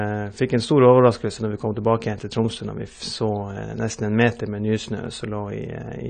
fikk en stor overraskelse når vi kom tilbake igjen til Tromsø når vi f så nesten en meter med nysnø som lå i